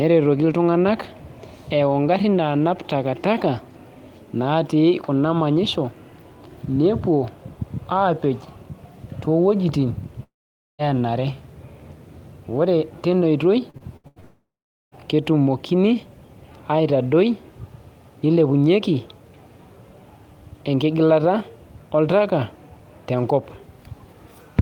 pelak ngarin natii kuna manyisho nepo s ore tine ketumokini aitadoi nilepunyeki enkigalata oltaka tenkop.